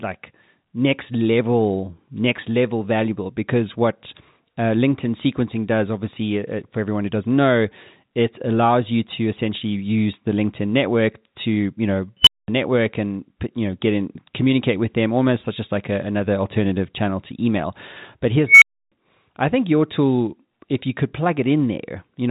like next level, next level valuable because what uh, LinkedIn sequencing does, obviously, uh, for everyone who doesn't know, it allows you to essentially use the LinkedIn network to, you know, network and, you know, get in, communicate with them almost just like a, another alternative channel to email. But here's I think your tool, if you could plug it in there, you know